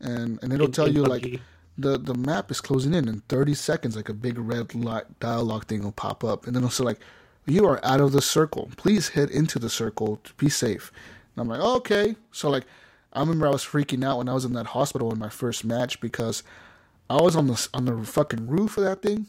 and and it'll in, tell in you PUBG. like the the map is closing in in 30 seconds. Like a big red light dialogue thing will pop up, and then it'll say like, "You are out of the circle. Please head into the circle to be safe." And I'm like, oh, "Okay." So like, I remember I was freaking out when I was in that hospital in my first match because I was on the on the fucking roof of that thing.